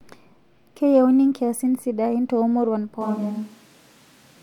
Keyiuni nkiasin sidain too muruan pookin